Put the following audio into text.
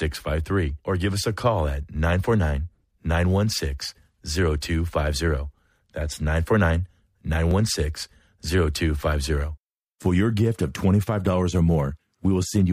92653 or give us a call at 949 916 0250. That's 949 916 0250. For your gift of $25 or more, we will send you